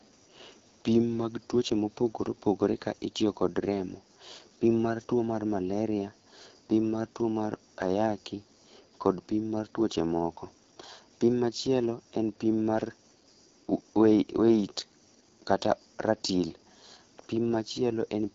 Pim mag tuoche mopogore opogore ka itiyo kod remo. Pim mar tuo mar maleria, pim mar tuo mar ayaki, kod pim mar tuoche moko. Pim machielo en pim mar weight kata ratil, pim machielo en